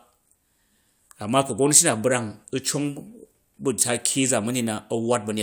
amma ku gomnati na brang cong, bu̱ taki zamwi na a̱ uɓat ba̱nyet